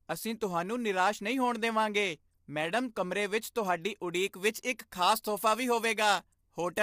ਅਸੀਂ ਤੁਹਾਨੂੰ ਨਿਰਾਸ਼ ਨਹੀਂ ਹੋਣ ਦੇ ਵਾਂਗੇ, ਮੈਡਮ ਕਮਰੇ ਵਿੱਚ ਤੁਹਾਡੀ ਉਡੀਕ ਵਿੱਚ ਇੱਕ ਖ਼ਾਸ ਤੋਹਫ਼ਾ ਵੀ ਹੋਵੇਗਾ ਹੋਟਲ